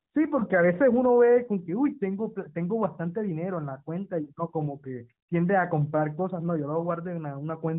Sí, porque a veces uno ve con que, uy, tengo, pla- tengo bastante dinero en la cuenta y no como que tiende a comprar cosas. No, yo lo guardo en una, una cuenta